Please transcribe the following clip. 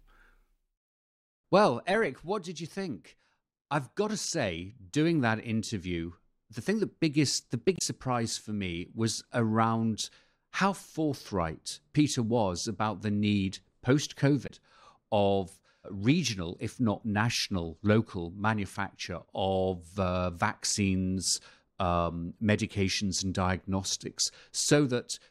Well, Eric, what did you think? I've got to say, doing that interview, the thing the biggest the biggest surprise for me was around how forthright Peter was about the need post COVID of regional, if not national, local manufacture of uh, vaccines, um, medications, and diagnostics, so that